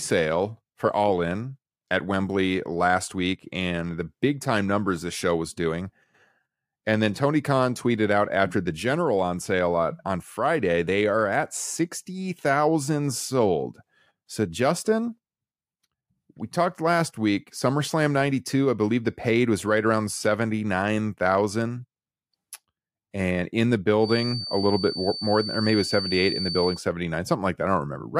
pre-sale for All In at Wembley last week and the big time numbers this show was doing. And then Tony Khan tweeted out after the general on sale on, on Friday, they are at 60,000 sold. So, Justin, we talked last week, SummerSlam 92, I believe the paid was right around 79,000. And in the building, a little bit more than, or maybe it was 78 in the building, 79, something like that. I don't remember. Right,